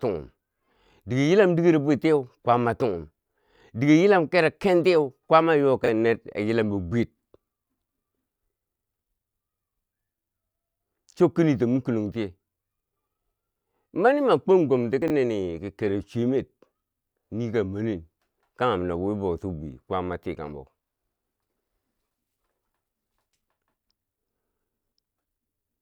tunghum, digeyilam digero bwettiyeu kwaama tunghum dige yilam kerokon tiyeu kwaama a yoken neer a yilam bi bweyet cho kinito mi kunon tiye, mani ma kwom komti ki nini, ki kero chwemer nii ka monin kanghem nob wii bwouti bwi kwaama tikangbo